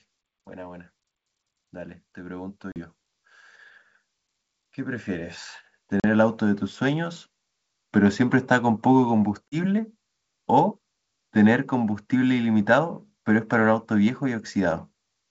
Buena, buena. Dale, te pregunto yo. ¿Qué prefieres? ¿Tener el auto de tus sueños, pero siempre está con poco combustible? O tener combustible ilimitado, pero es para un auto viejo y oxidado.